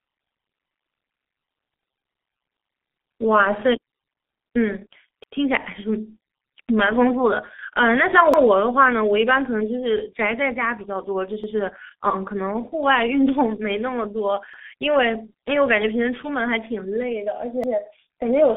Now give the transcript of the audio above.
哇塞，嗯，听起来还是蛮丰富的。嗯、那像我的话呢，我一般可能就是宅在家比较多，就是嗯，可能户外运动 没那么多，因为因为我感觉平时出门还挺累的，而且感觉有